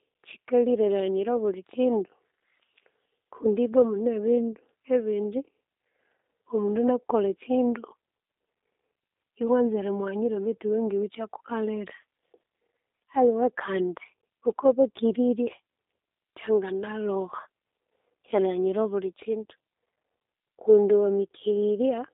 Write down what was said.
Kikalhire erighanyira obhuli kindu, kundi ibwa mune ebindu ebindi omundu inakukolha ekindu, iwanza erimughanyira beithu iwe ngiwe ikyakukalira. Aliwe kandi okwabikirirye kyanganaloba erighanyira obulhi kindu kundi wamikirirya